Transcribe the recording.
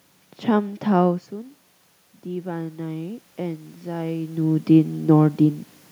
Cham Tao Soon Devan Nair and Zainudin Nordin